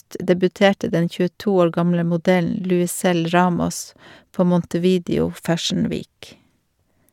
debuterte den 22 år gamle modellen Luisel Ramos på Montevideo Fashion Week.